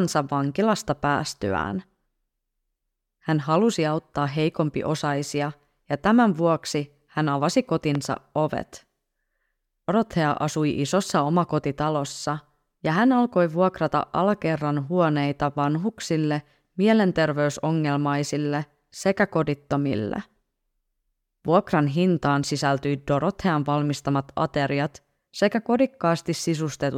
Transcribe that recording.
vankilasta päästyään. Hän halusi auttaa heikompi osaisia ja tämän vuoksi hän avasi kotinsa ovet. Dorothea asui isossa omakotitalossa ja hän alkoi vuokrata alakerran huoneita vanhuksille, mielenterveysongelmaisille sekä kodittomille. Vuokran hintaan sisältyi Dorothean valmistamat ateriat – sekä kodikkaasti sisustetut